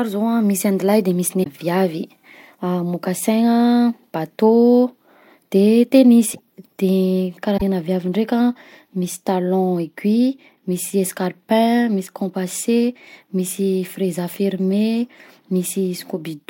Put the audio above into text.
zao misy an-dehilaly de misy viavy: a moccassin a, bateau, de tennis, de karazanena viavy ndreka an misy talon aiguille, misy escarpin, misy compensé, misy freza fermé, misy